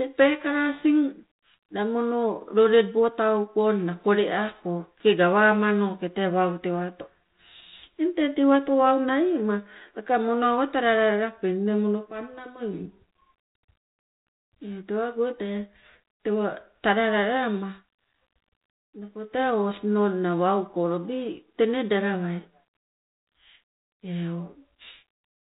Tee peekala asing la mono lolebo taukonna koleako teke gawamanoke tee wau tewato. Eng tee tewato naiema laka mono awa talala lalape niin nee mono panna moino, tewago tee tewa talala lalama napo tee osinonna wau ko lobi tenedalawai eu.